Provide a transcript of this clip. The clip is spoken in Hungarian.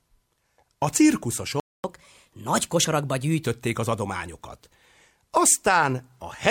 A cirkuszosok nagy kosarakba gyűjtötték az adományokat. Aztán a